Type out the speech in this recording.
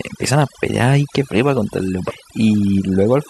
empiezan a pelear y que flipa contra el leopardo, y luego al